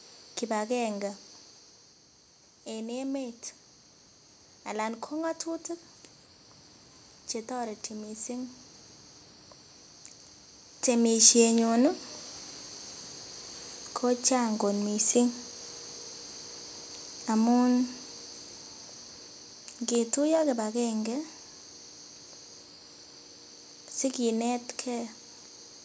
kipagenge en emet Alan ko ng'otutik chetoreti missing temisiet nyun ih kochang kot missing amun ngetuiyo kipagenge sikinetgee